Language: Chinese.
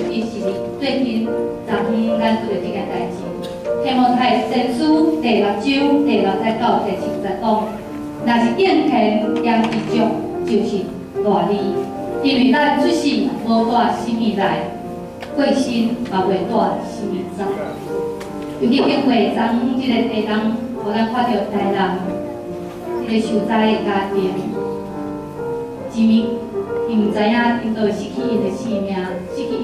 第六周、第六节到第七十讲，若是眼前养一种，就是大利，因为咱出世无带什么来，过生也未带什么走。有天因为中午一日下当，我咱看到大人一个受灾的家庭，一面是毋知影因要失去因的性命，失去